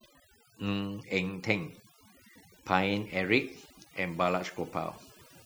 Ng Eng Teng Paine Eric and Balraj Gopal